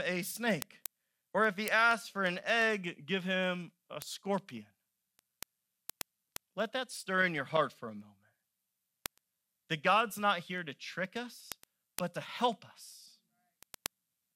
a snake? Or if he asks for an egg, give him a scorpion? Let that stir in your heart for a moment. That God's not here to trick us, but to help us.